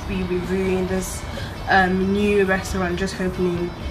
be reviewing this um, new restaurant just opening